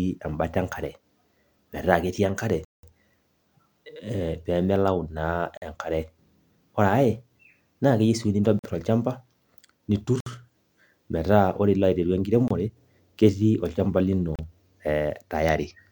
ebata enkare. Metaa ketii enkare, pemelau naa enkare. Ore ai, na keyieu si nintobir olchamba, nitur, metaa ore ilo aiteru enkiremore, ketii olchamba lino tayari.